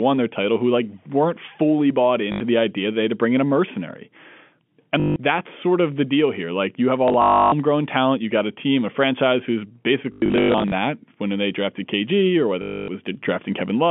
won their title who like weren't fully bought into the idea they had to bring in a mercenary. And that's sort of the deal here. Like you have a lot of homegrown talent. You got a team, a franchise who's basically lived on that when they drafted KG or whether was drafting Kevin